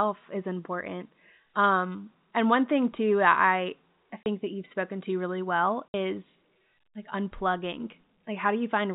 is important. Um, and one thing too that I I think that you've spoken to really well is like unplugging. Like how do you find